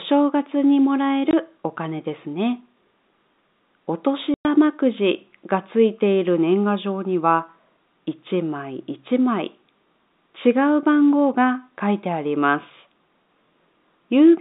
正月にもらえるお金ですね。お年玉くじがついている年賀状には1枚1枚違う番号が書いてあります。郵